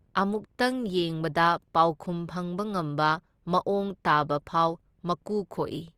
ꯑꯃꯨꯛꯇꯪ ꯌꯦꯡꯕꯗ ꯄꯥꯎꯈꯨꯝ ꯐꯪꯕ ꯉꯝꯕ ꯃꯥꯑꯣꯡ ꯇꯥꯕ ꯐꯥꯎ ꯃꯀꯨ ꯈꯣꯛꯏ꯫